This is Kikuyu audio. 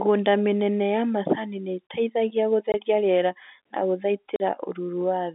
Mĩgũnda mĩnene ya macani nĩĩteithagia gũtheria rĩera na kuthaitĩra ũruru wa